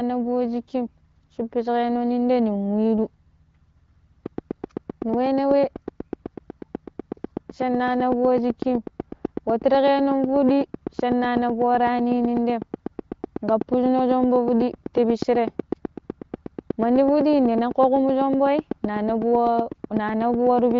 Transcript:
nabu wey jikin shupujugeno nin de nin walu ni walu we shupujugeno wey jikin wey tire ƙenon piddi sha na nabu waranin nin dei gappuno shombo piddi ti bishire mandi piddi ne nako kumo shomboi na nabu wa na nabu waro